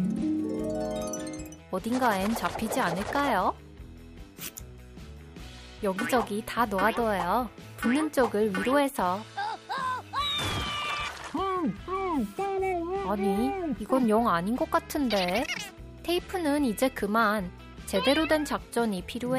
어딘가엔 잡히지 않을까요? 여기저기 다 놓아둬요. 붙는 쪽을 위로 해서 아니, 이건 영 아닌 것 같은데 테이프는 이제 그만 제대로 된 작전이